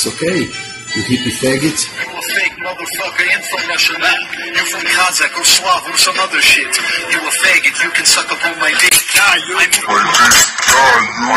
okay? You hippie faggot. You're a fake motherfucker and from Russia now. You're from Kazakh or Slav or some other shit. You a faggot, you can suck up all my dick. Die, you. I move.